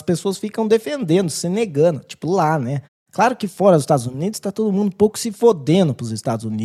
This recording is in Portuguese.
pessoas ficam defendendo, se negando, tipo lá, né? Claro que fora dos Estados Unidos tá todo mundo um pouco se fodendo pros Estados Unidos.